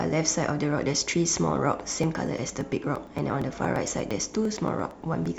left side of the rock there's three small rock same colour as the big rock and on the far right side there's two small rock one bigger